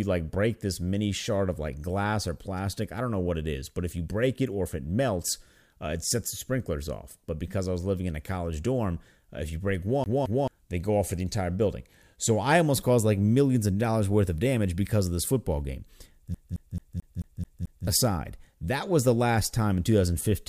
like break this mini shard of like glass or plastic, I don't know what it is, but if you break it or if it melts, uh, it sets the sprinklers off. But because I was living in a college dorm, uh, if you break one, they go off for the entire building. So I almost caused like millions of dollars worth of damage because of this football game. aside, that was the last time in 2015